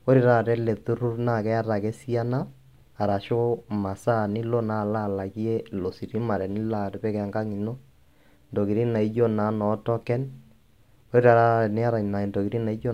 eleturur na keeta masaa nilo alakie ilositima tenipik enkang ino ntokitin naijo